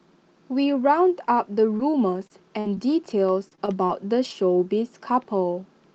we round up the rumours and details about the showbiz couple